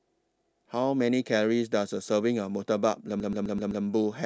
How Many Calories Does A Serving of Murtabak Lembu